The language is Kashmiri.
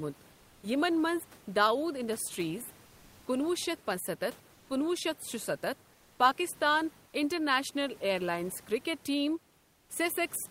یِمَن مَنٛز داوود اِنڈسٹریز ۱۹۷۵،۱۹۷۶ ، Pakistan international air lines cricket team, Sussex